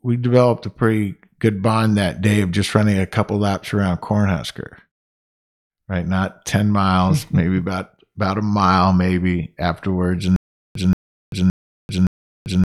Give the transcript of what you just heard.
we developed a pretty good bond that day of just running a couple laps around Cornhusker. Right? Not ten miles, maybe about about a mile maybe afterwards, and